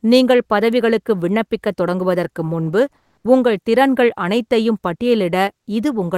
நீங்கள் பதவிகளுக்கு விண்ணப்பிக்கத் தொடங்குவதற்கு முன்பு உங்கள் திறன்கள் அனைத்தையும் பட்டியலிட இது